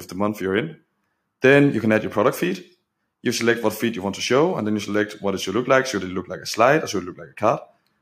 with the month you're in. Then you can add your product feed. You select what feed you want to show, and then you select what it should look like. Should it look like a slide or should it look like a card?